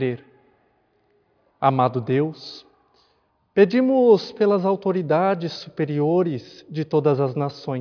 querer. Amado Deus, pedimos pelas autoridades superiores de todas as nações.